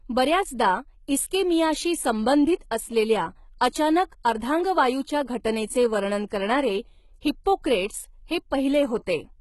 बऱ्याचदा इस्केमियाशी संबंधित असलेल्या अचानक अर्धांगवायूच्या घटनेचे वर्णन करणारे, हिप्पोक्रेट्स हे पहिले होते.